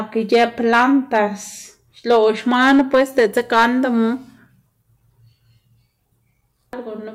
nak ic̲h̲ë plantas xloꞌx manu pues diꞌtse gandamu, naku nup